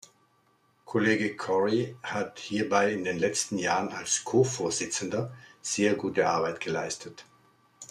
Kollege Corrie hat hierbei in den letzten Jahren als Ko-Vorsitzender sehr gute Arbeit geleistet.